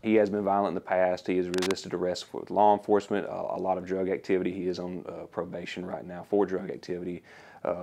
He has been violent in the past. He has resisted arrest with law enforcement, a, a lot of drug activity. He is on uh, probation right now for drug activity. Um,